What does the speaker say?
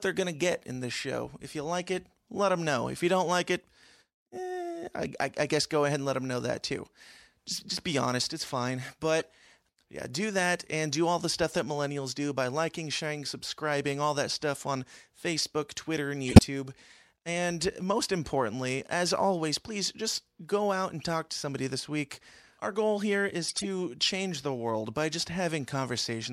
they're going to get in this show. If you like it, let them know. If you don't like it, eh, I, I, I guess go ahead and let them know that too. Just, just be honest, it's fine. But yeah, do that and do all the stuff that millennials do by liking, sharing, subscribing, all that stuff on Facebook, Twitter, and YouTube. And most importantly, as always, please just go out and talk to somebody this week. Our goal here is to change the world by just having conversations